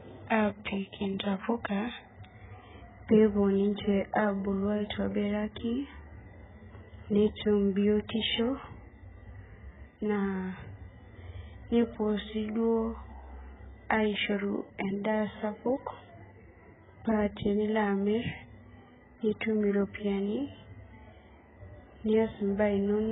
aapik intabuka peetum biotisho aitobiraki nepuo aishio endaa sapuk paa tenilo amir nitu iropiyiani nitum